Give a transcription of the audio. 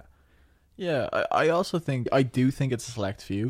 Yeah, I, I also think I do think it's a select few.